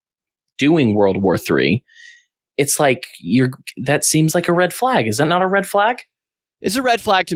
doing World War Three. It's like you're that seems like a red flag. Is that not a red flag? It's a red flag to